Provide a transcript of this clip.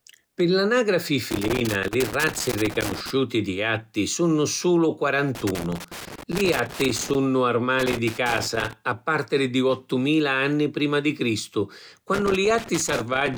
Pi l’anagrafi filina, li razzi ricanusciuti di jatti sunnu sulu quarantunu. Li jatti sunnu armali di casa a partiri di ottumila anni prima di Cristu, quannu li jatti sarvaggi